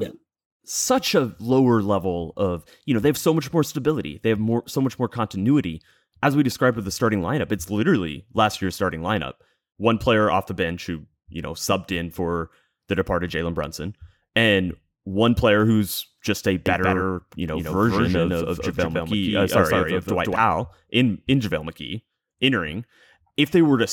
yeah. such a lower level of, you know, they have so much more stability, they have more, so much more continuity. As we described with the starting lineup, it's literally last year's starting lineup one player off the bench who you know subbed in for the departed Jalen Brunson, and one player who's just a better you know version of of JaVale McGee, uh, sorry, of, of Dwight Powell in in JaVale McGee entering. If they were to